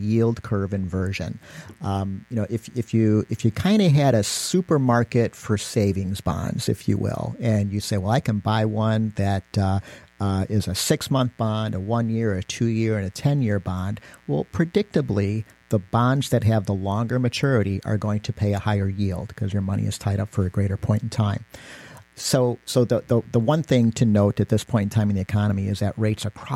yield curve inversion. Um, you know, if if you if you kind of had a supermarket for savings bonds, if you will, and you say, well, I can buy one that uh, uh, is a six month bond, a one year, a two year, and a 10 year bond. Well, predictably, the bonds that have the longer maturity maturity are going to pay a higher yield because your money is tied up for a greater point in time. So, so the, the, the one thing to note at this point in time in the economy is that rates across